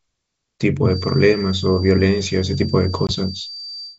tipo de problemas o violencia, ese tipo de cosas.